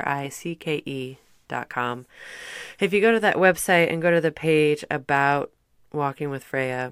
i c k e walkingwithfreya.com. If you go to that website and go to the page about Walking with Freya,